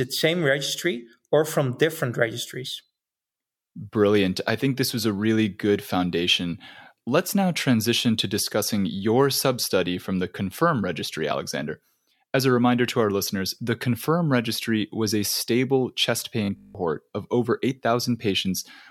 same registry or from different registries. Brilliant. I think this was a really good foundation Let's now transition to discussing your substudy from the Confirm Registry, Alexander. As a reminder to our listeners, the Confirm Registry was a stable chest pain cohort of over 8,000 patients